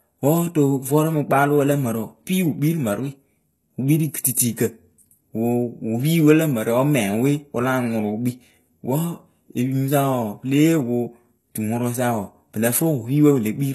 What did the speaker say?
wǝ rɨ vɔrǝ we mɨ kpalɨwe lǝ mǝrǝ wɔɔ piwu wɨ kpii rɨ mǝrɨwe wɨ kpii rɨ kɨtiitikǝ. wʊ piiwe lǝ mǝrɨ wǝ mɛŋwe wɨ láa ŋʊrʊ wɨ kpii wǝ enyipǝ sa wɔɔ pɨle yee wɨ tuŋʊrʊsa wɔɔ pɨlǝ fɨ wʊ piiwe pɩle kpii